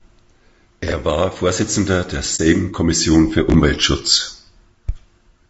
Er war Vorsitzender der Sejm-Kommission für Umweltschutz.